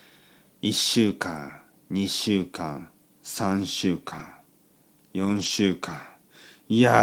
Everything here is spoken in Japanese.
1週間2週間3週間4週間いや